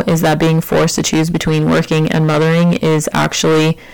is that being forced to choose between working and mothering is actually